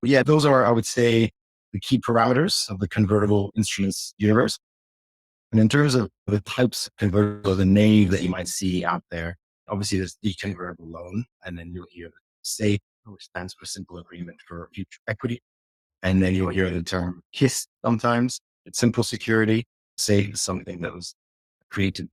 But yeah, those are, I would say, the key parameters of the convertible instruments universe. And in terms of the types of convertibles or the name that you might see out there, obviously there's the convertible loan, and then you'll hear the SAFE, which stands for Simple Agreement for Future Equity. And then you'll hear the term KISS sometimes, it's simple security, say something that was created